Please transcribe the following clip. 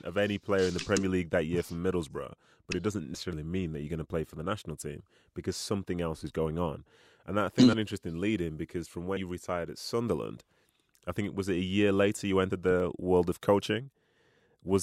of any player in the Premier League that year for Middlesbrough, but it doesn't necessarily mean that you're going to play for the national team because something else is going on. And I think mm-hmm. an interesting lead in because from when you retired at Sunderland I think it was it a year later you entered the world of coaching. Was